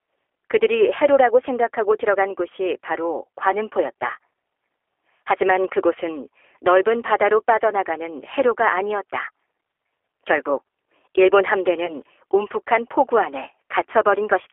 그들이 해로라고 생각하고 들어간 곳이 바로 관음포였다. 하지만 그곳은 넓은 바다로 빠져나가는 해로가 아니었다. 결국 일본 함대는 움푹한 포구 안에 갇혀버린 것이다.